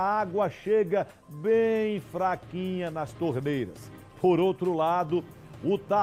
água chega bem fraquinha nas torneiras. Por outro lado, o